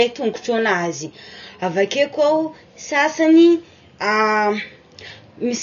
ny tongotro anazy avakéo ko ao ny sasany misy